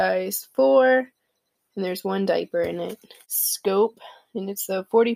size 4 and there's one diaper in it. Scope and it's a 44